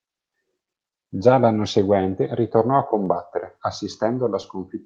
Già l'anno seguente ritornò a combattere, assistendo alla sconfitta